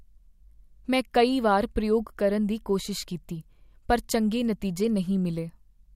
ਮੈਂ ਕਈ ਵਾਰ ਪ੍ਰਯੋਗ ਕਰਨ ਦੀ ਕੋਸ਼ਿਸ਼ ਕੀਤੀ ਪਰ ਚੰਗੇ ਨਤੀਜੇ ਨਹੀਂ ਮਿਲੇ।